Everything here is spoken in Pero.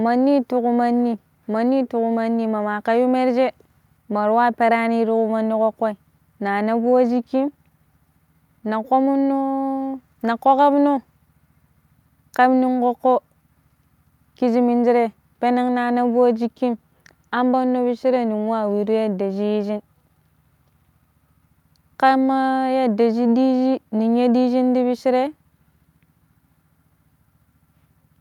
mani tuƙƙu manni manni tuƙu manni mama aka yu merje mar wa perani tuku man'ni ƙoƙƙoi na naɓu wa shiƙƙim naƙƙo munno, naƙƙo kaɓuno kam nin ƙoƙƙo kiji minjire peneng na naɓu wa shiƙƙim ambanno piccire nin wa wiru yadda shi yijin ƙamma yadda shi ɗijin ninya ɗijin ti piccire